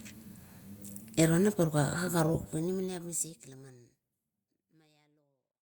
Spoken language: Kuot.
eva tuga karuk inamaniap misik la malalo.